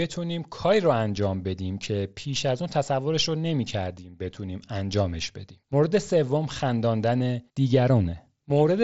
بتونیم کاری رو انجام بدیم که پیش از اون تصورش رو نمی کردیم بتونیم انجامش بدیم مورد سوم خنداندن دیگرانه مورد